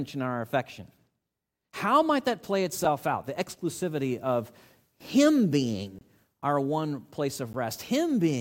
and our affection. How might that play itself out? The exclusivity of Him being our one place of rest, Him being